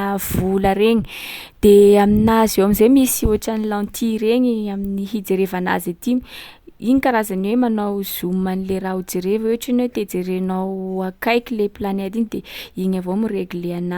vola regny. De aminazy eo am’zay misy ohatran’ny lentille regny amin’ny hijerevana azy aty. Igny karazany hoe manao zoom an’le raha ho jereva, ohatriny hoe te jerenao akaiky le planète iny de igny avao mirgle